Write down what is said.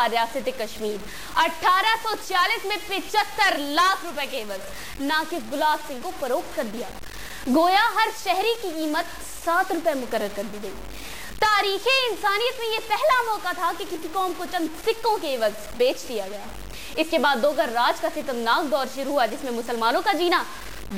रियासत कश्मीर 1840 में पिचहत्तर लाख रुपए के बस नाकिस गुलाब सिंह को फरोख्त कर दिया गोया हर शहरी की कीमत सात रुपए मुकर कर दी गई तारीख इंसानियत में यह पहला मौका था कि किसी कौम को चंद सिक्कों के वज बेच दिया गया इसके बाद दोगर राज का सितमनाक दौर शुरू हुआ जिसमें मुसलमानों का जीना